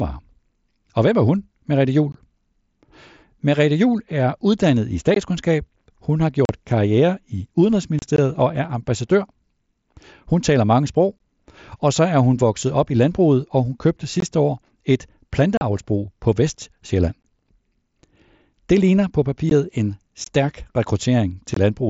Og hvem er hun, Merete Jul? Merete Jul er uddannet i statskundskab. Hun har gjort karriere i Udenrigsministeriet og er ambassadør. Hun taler mange sprog, og så er hun vokset op i landbruget, og hun købte sidste år et planteavlsbrug på Vestsjælland. Det ligner på papiret en stærk rekruttering til landbrugets